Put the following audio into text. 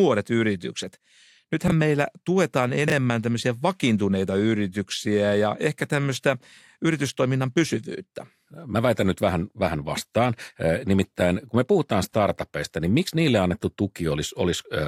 nuoret yritykset. Nythän meillä tuetaan enemmän tämmöisiä vakiintuneita yrityksiä ja ehkä tämmöistä yritystoiminnan pysyvyyttä. Mä väitän nyt vähän, vähän vastaan. Nimittäin kun me puhutaan startupeista, niin miksi niille annettu tuki olisi, olisi